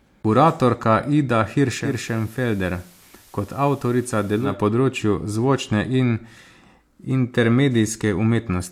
Kuratorka Ida Hiršenfelder kot avtorica deluje na področju zvočne in intermedijske umetnosti.